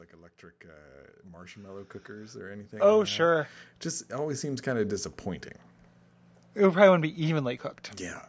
like electric uh, marshmallow cookers or anything. Oh, like sure. Just always seems kind of disappointing. It would probably want to be evenly cooked. Yeah.